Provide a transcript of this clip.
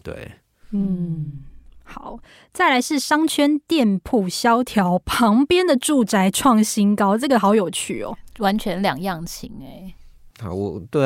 对。嗯，好，再来是商圈店铺萧条，旁边的住宅创新高，这个好有趣哦，完全两样情哎。好，我对